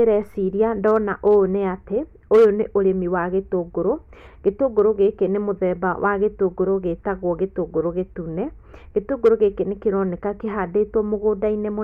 ndĩreciria ndona ũũ nĩ atĩ, ũyũ nĩ ũrĩmi wa gĩtũngũrũ, gĩtũngũrũ gĩkĩ nĩ mũthemba wa gĩtũngũrũ gĩtagwo gĩtũngũrũ gĩtune, gĩtũngũrũ gĩkĩ nĩ kĩroneka kĩhandĩtwo mũgũnda-inĩ